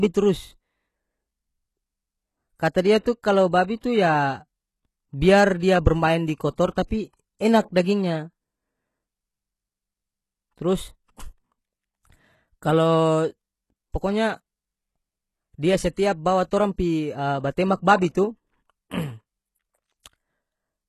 trus kata dia tu kalo babi tu ya biar dia bermain di kotor tapi enak dagingnya trus kalo pokonya dia setiap bawa torang pi batembak babi tu